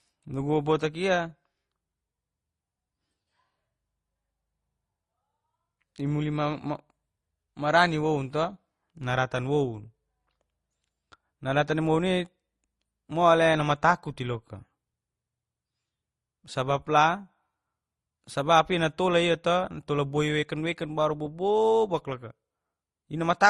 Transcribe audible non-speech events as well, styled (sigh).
nugu babotakia (hesitation) marani wounto naratan woun nalatan wouni mole namatakuti loka sabap la sabap intolaia tolaia to natola boi wekan wekan baru bobobak laka inamatakut